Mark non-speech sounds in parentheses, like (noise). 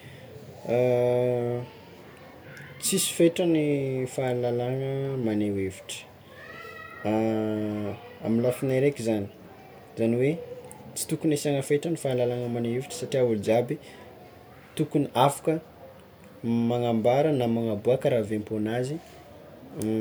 (hesitation) Tsisy fetrany fahalalahagna maneho hevitra, (hesitation) amy lafiny araiky zany, zany hoe tsy tokony asiagna fetrany fahalalahagna maneho hevitra satria olo jiaby tokony afaka magnambara na magnaboaka raha avy am-ponazy